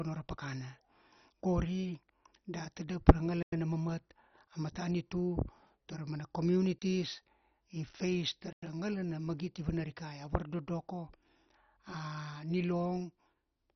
gono ra pakana. Gori da tadap ra ngala na mamat, a matanitu ta ra mana communities, i face ta ra ngala na magit i vana rikai, a vardodoko, a nilong.